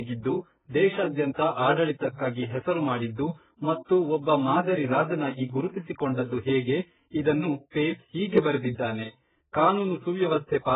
ದೇಶಾದ್ಯಂತ ಆಡಳಿತಕ್ಕಾಗಿ ಹೆಸರು ಮಾಡಿದ್ದು ಮತ್ತು ಒಬ್ಬ ಮಾದರಿ ರಾಜನಾಗಿ ಗುರುತಿಸಿಕೊಂಡದ್ದು ಹೇಗೆ ಇದನ್ನು ಪೇಸ್ ಹೀಗೆ ಬರೆದಿದ್ದಾನೆ ಕಾನೂನು ಸುವ್ಯವಸ್ಥೆ